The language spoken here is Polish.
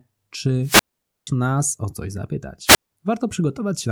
czy nas o coś zapytać? Warto przygotować się na